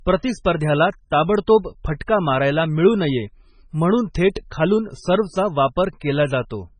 प्रतिस्पर्ध्याला ताबडतोब फटका मारायला मिळू नये म्हणून थेट खालून सर्व्हचा वापर केला जातो.